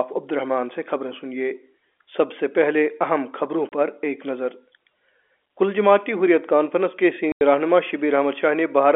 عبد الرحمن سے خبریں سنیے سب سے پہلے اہم خبروں پر ایک نظر کل جماعتی حریت کانفرنس کے سینئر رہنما شبیر احمد شاہ نے بھارت